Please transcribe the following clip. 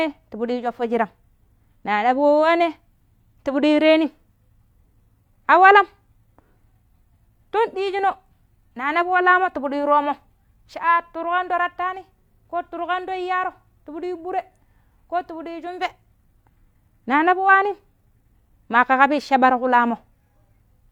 ti piɗi yu shwafajiiran naa nabu wane ti piɗi yu reinim. A walam tun ɗiijino̱ naa nabu wa laaumo̱ ti piɗi yu ro̱o̱mo̱m cha tur anɗo tattaanim turƙo yindang iyaaro ti fuɗi yu ɓure ko ti fuɗi shumɓe naa nabu waanim maaƙa ƙabi chaɓa ta ƙu laamo̱.